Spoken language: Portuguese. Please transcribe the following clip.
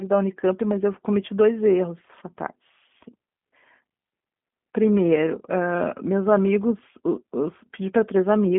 da Unicamp, mas eu cometi dois erros fatais. assim. Primeiro, ah, meus amigos, o- os, pedi para três amigos,